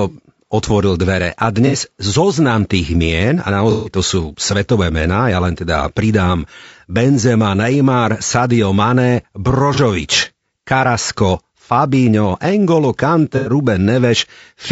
otvoril dvere a dnes zoznam tých mien, a naozaj to sú svetové mená, ja len teda pridám Benzema, Neymar, Sadio Mane, Brožovič, Karasko, Fabinho, Engolo, Kante, Ruben Neves,